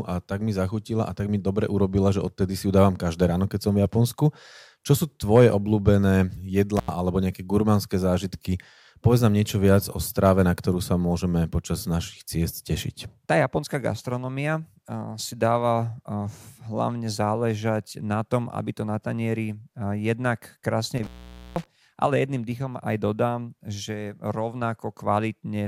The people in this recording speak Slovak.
a tak mi zachutila a tak mi dobre urobila, že odtedy si ju dávam každé ráno, keď som v Japonsku. Čo sú tvoje obľúbené jedlá alebo nejaké gurmánske zážitky, Povedz nám niečo viac o strave, na ktorú sa môžeme počas našich ciest tešiť. Tá japonská gastronomia si dáva hlavne záležať na tom, aby to na tanieri jednak krásne ale jedným dýchom aj dodám, že rovnako kvalitne